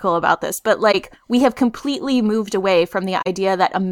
about this, but like, we have completely moved away from the idea that a